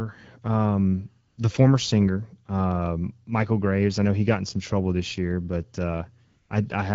um, the former singer um, Michael Graves. I know he got in some trouble this year, but uh, I, I have